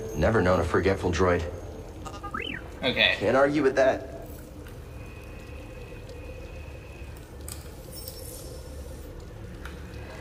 I've never known a forgetful droid. Okay. Can't argue with that.